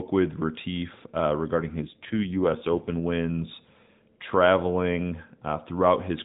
with Retief uh, regarding his two U.S. Open wins, traveling uh, throughout his